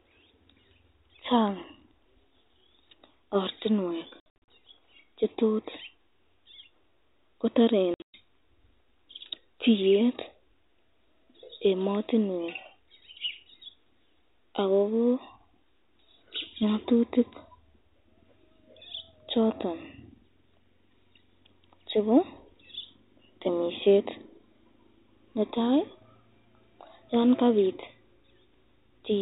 Chang ortinwek chetot kotaren titlyet ematinwek akobo ngatutik choton chebo temisyet, netai yo Kabir